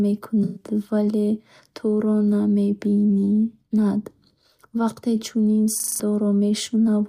мекунад, вале туро намебинад. Вақте чунин садоро мешунавам,